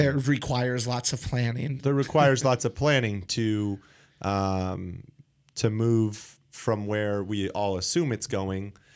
requires lots of planning. It requires lots of planning to um, to move from where we all assume it's going